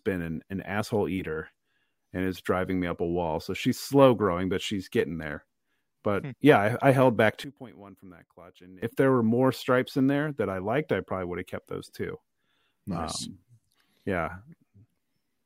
been an, an asshole eater and is driving me up a wall. So she's slow growing, but she's getting there. But hmm. yeah, I, I, held back 2.1 from that clutch. And if there were more stripes in there that I liked, I probably would have kept those too. Nice. Um, yeah.